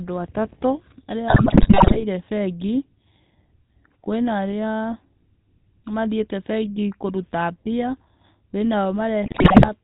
andũ atatũ arĩa macereire bengi, kwĩna arĩa mathiĩte bengi kũruta mbia, kwĩna o marekĩra